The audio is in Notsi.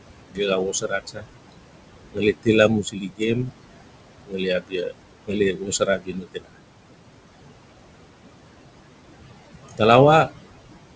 gem xaa xosara tsa. Ngali til amusili gem ngali abia ngali xosara abia no tinaxa. tawala